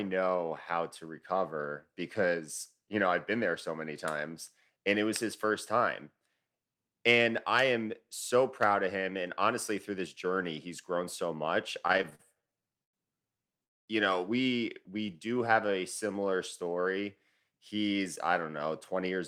know how to recover because, you know, I've been there so many times. And it was his first time and I am so proud of him. And honestly, through this journey, he's grown so much. I've, you know, we we do have a similar story. He's, I don't know, 20 years